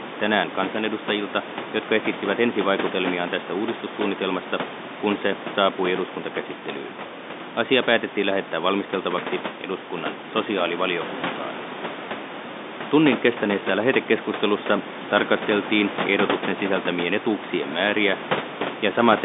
tänään kansanedustajilta, jotka esittivät ensivaikutelmiaan tästä uudistussuunnitelmasta, kun se saapui eduskuntakäsittelyyn. Asia päätettiin lähettää valmisteltavaksi eduskunnan sosiaalivaliokuntaan. Tunnin kestäneessä lähetekeskustelussa tarkasteltiin ehdotuksen sisältämien etuuksien määriä ja samaten